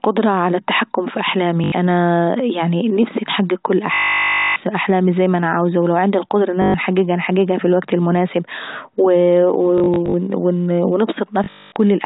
القدرة ان انا نتحكم في احلامي. انا نفسي انحقق ونفسي نرسم احلامي زي ماناعايزة، ولو عندي القدرة نحققها فانا نحققها في الوقت المناسب. ونبسط نفسي بكل